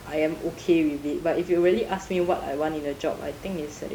I am okay with you but if you really ask me what I want in the job I think is